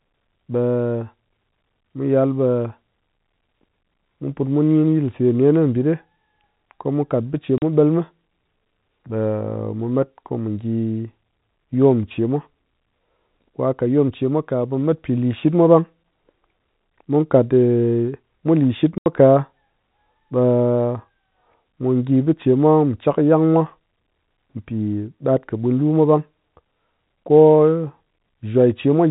ɓe mu yal ɓe mu put mu gyin yilse nen mbitɗi komu kat biche mu ɓalm mi ɓe mu put mu gyi yom chemwa, ko ha kat yom chemwa ka ɓe ha mat pi lishitmwa ɓang, mumlishitmwa ka ɓe-e mu gyi bichemwa mu chak yang mwa pi ɓat kɨ ɓwinlu mwa ɓang ko zwai ce mwa